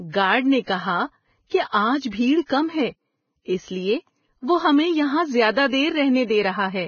Guard نے کہا کہ آج بھیڑ کم ہے۔ اس لیے وہ ہمیں یہاں زیادہ دیر رہنے دے رہا ہے۔